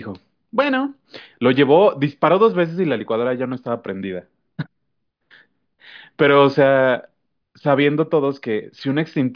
dijo, bueno, lo llevó, disparó dos veces y la licuadora ya no estaba prendida. Pero, o sea, sabiendo todos que si un extintor